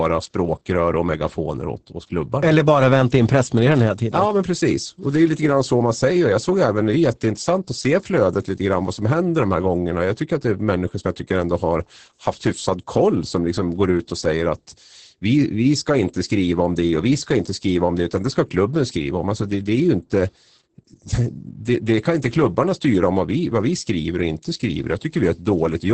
vara språkrör och megafoner åt oss klubbar. Eller bara vänta in pressmeddelanden hela tiden. Ja, men precis. Och det är lite grann så man säger. Jag såg även, det är jätteintressant att se flödet lite grann vad som händer de här gångerna. Jag tycker att det är människor som jag tycker ändå har haft hyfsad koll som liksom går ut och säger att vi, vi ska inte skriva om det och vi ska inte skriva om det utan det ska klubben skriva om. Alltså det, det är ju inte det, det, kan inte klubbarna styra om vad vi, vad vi skriver och inte skriver. Jag tycker vi har ett dåligt